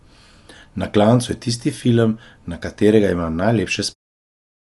Na klancu je tisti film, na katerega imam najlepše spomine.